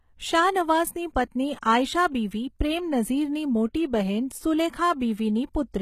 શાનવાઝની પત્ની આયશા બીવી પ્રેમ નઝીરની મોટી બહેન સુલેખા બીવીની પુત્રી